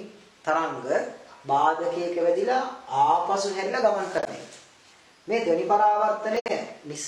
තරංග බාධකයක වැදිලා ආපසු හැරිලා ගමන් කරන එක. මේ ධ්වනි පරාවර්තනය නිසා